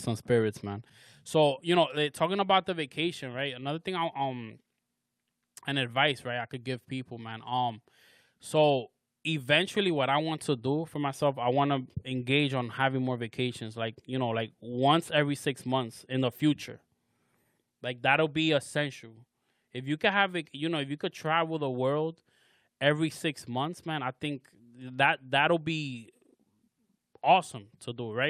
some spirits, man. So you know, talking about the vacation, right? Another thing, I, um, an advice, right? I could give people, man. Um so eventually what I want to do for myself, I want to engage on having more vacations, like, you know, like once every 6 months in the future. Like that'll be essential. If you could have it, you know, if you could travel the world every 6 months, man, I think that that'll be awesome to do, right?